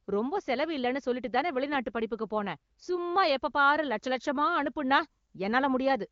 ரொம்ப செலவு இல்லன்னு சொல்லிட்டுத் தான வெளிநாட்டு படிப்புக்கு போன. சும்மா எப்ப பாரு லட்ச லட்சமா அனுப்புன்னா என்னால முடியாது.